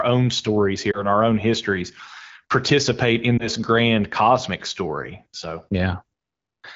own stories here and our own histories participate in this grand cosmic story so yeah